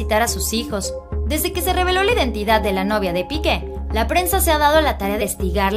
visitar a sus hijos. Desde que se reveló la identidad de la novia de Piqué, la prensa se ha dado la tarea de investigarla